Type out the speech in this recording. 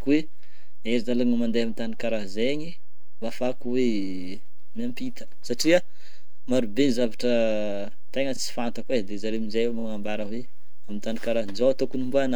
hoe aiza lalana mandeha amin'ny tany karaha zegny mba afahako hoe miampita satria maro be ny zavatra tegna tsy fantako e de zare amin'jay magnambara hoe amin'ny tany karahan'jao tokony hombanah